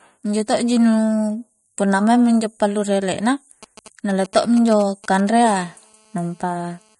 injo toji nu punna maing mi injo pallu ri ele'na na alle to'mi injo kanrea nampa